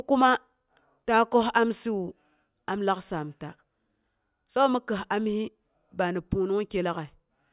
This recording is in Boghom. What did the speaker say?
kuma ta kəosa amsɨwu, amlak saanta sabo mi kəos amsɨ bani pundnungki lagki